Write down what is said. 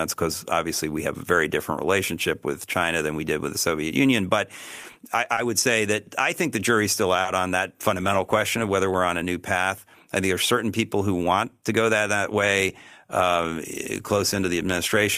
because obviously we have a very different relationship with China than we did with the Soviet Union. But I, I would say that I think the jury's still out on that fundamental question of whether we're on a new path. I think there are certain people who want to go that that way, uh, close into the administration